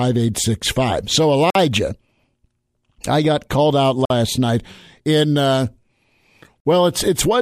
5865. So, Elijah, I got called out last night in, uh, well, it's, it's what